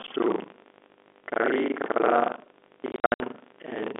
Mushroom Kari Kepala Ikan and